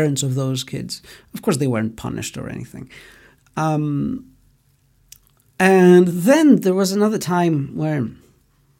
parents of those kids. Of course, they weren't punished or anything. Um, and then there was another time where